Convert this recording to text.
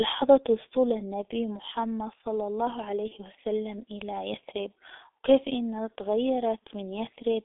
أكون أكثر جراءة في اتخاذ قراراتي وأحياناً كنت أتردد في اتخاذ خطوات جديدة أو تجربة أشياء